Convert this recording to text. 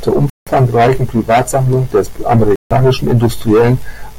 der umfangreichen Privatsammlung des amerikanischen Industriellen